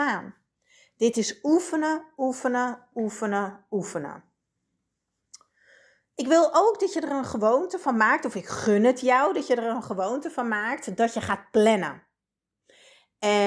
gaan. Dit is oefenen, oefenen, oefenen, oefenen. Ik wil ook dat je er een gewoonte van maakt, of ik gun het jou dat je er een gewoonte van maakt, dat je gaat plannen. En